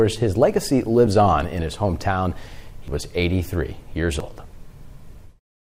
his legacy lives on in his hometown. He was 83 years old.